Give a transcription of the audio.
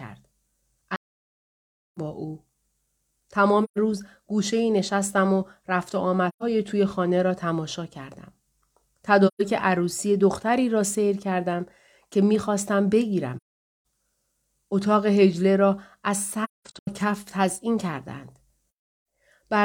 کرد. با او. تمام روز گوشه ای نشستم و رفت و آمدهای توی خانه را تماشا کردم. تدارک عروسی دختری را سیر کردم که میخواستم بگیرمش. اتاق هجله را از سقف تا کف تزئین کردند.